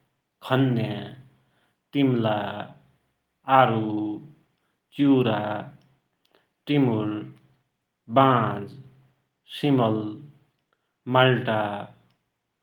खन्या, तिमला, आरु, चिउरा, तिमुर, वाँझ, सिमल, माल्टा,